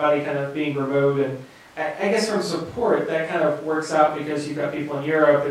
kind of being remote and I, I guess from support that kind of works out because you've got people in Europe and